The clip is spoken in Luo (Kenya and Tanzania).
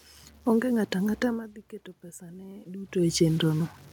Onge ng'ato ang'ata ma ne dhi keto pesane duto e chenrono.